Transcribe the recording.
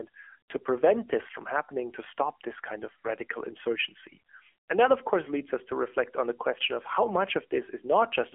to prevent this from happening, to stop this kind of radical insurgency. And that, of course, leads us to reflect on the question of how much of this is not just